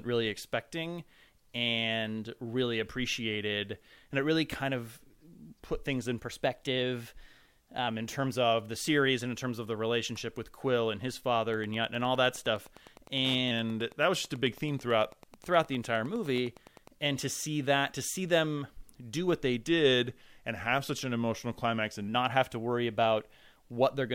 really expecting and really appreciated. And it really kind of put things in perspective um, in terms of the series and in terms of the relationship with Quill and his father and and all that stuff. And that was just a big theme throughout throughout the entire movie. And to see that, to see them do what they did and have such an emotional climax and not have to worry about what they're going